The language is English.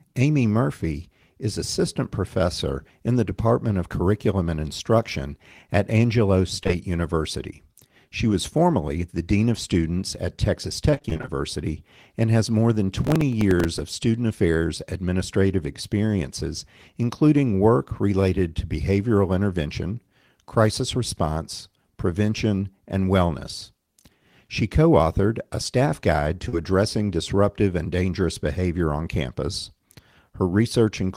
Amy Murphy is assistant professor in the Department of Curriculum and Instruction at Angelo State University. She was formerly the Dean of Students at Texas Tech University and has more than 20 years of student affairs administrative experiences, including work related to behavioral intervention, crisis response, prevention, and wellness. She co authored a staff guide to addressing disruptive and dangerous behavior on campus. Her research